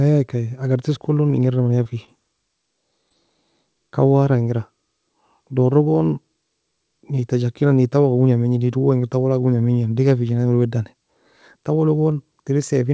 eagia eka ayie? Agar tosko log engir mania fe, kwara engir doro gon neidta jaena neid tawoe ka gugna menji, neid owo engir tawolak gugna menjinna, degafejena werwedan, tawoe logon tersie fin